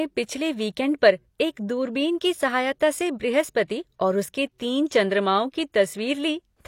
पिछले वीकएंड पर एक दूरबीन की सहायता से बृहस्पति और उसके तीन चंद्रमाओं की तस्वीर ली